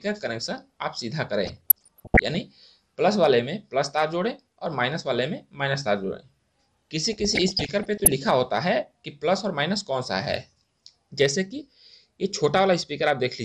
connection आप सीधा करें यानी प्लस वाले में प्लस तार जोड़ें और माइनस वाले में माइनस तार जोड़ें किसी किसी स्पीकर पे तो लिखा होता है कि प्लस और माइनस कौन सा है जैसे कि ये छोटा वाला स्पीकर आप देख